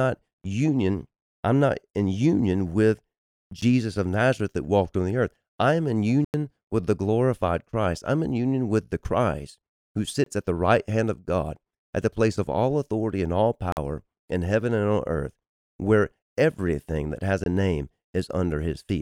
not union, I'm not in union with Jesus of Nazareth that walked on the earth. I'm in union with the glorified Christ. I'm in union with the Christ who sits at the right hand of God, at the place of all authority and all power in heaven and on earth, where everything that has a name is under his feet.